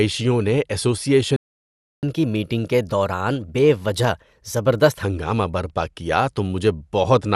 رہائشیوں نے association کی میٹنگ کے دوران بے وجہ زبردست ہنگامہ برپا کیا تو مجھے بہت